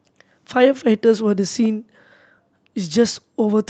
firefighters were the scene is just over